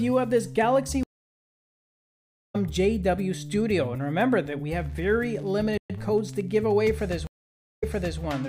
of this Galaxy from JW Studio. And remember that we have very limited codes to give away for this one.